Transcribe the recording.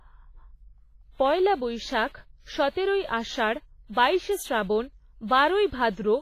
পয়লা বৈশাখ, সতেরোই আষাঢ়, বাইশে শ্রাবণ, বারোই ভাদ্র,